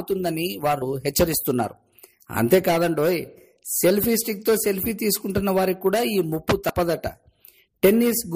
మారుతుందని వారు హెచ్చరిస్తున్నారు అంతేకాదండోయ్ సెల్ఫీ స్టిక్తో సెల్ఫీ తీసుకుంటున్న వారికి కూడా ఈ ముప్పు తప్పదట టెన్నిస్